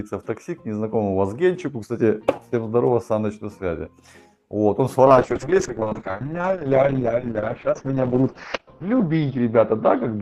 в такси к незнакомому возгенчику. Кстати, всем здорово, Саныч на связи. Вот, он сворачивает в лес, как бы она такая, ля-ля-ля-ля, сейчас меня будут любить, ребята, да, как